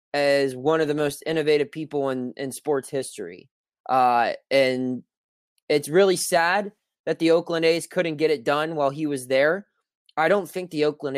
as one of the most innovative people in, in sports history. Uh, and it's really sad that the Oakland A's couldn't get it done while he was there. I don't think the Oakland